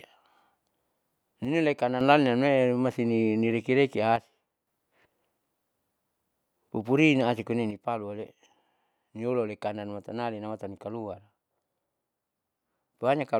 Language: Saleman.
masini nirekirekiasi upuririnasi koine'e nipalowale'e niolalekanan matanalinamatanikalua. pohanya